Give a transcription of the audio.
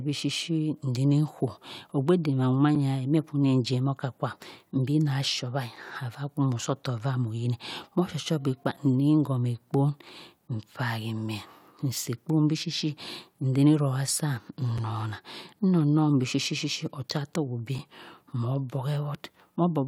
bi shi shi ndimi koh ogbe dumor manya meh nmi jemi okah kwam nnah showa binah ku moh soh tuhk ovah moyin moh si soh bi kpa nni homehkpon npaimen nsieh kpon bishi shi ndim iroha sum nnongha nnonong bishi shi ochatohk obi moh cho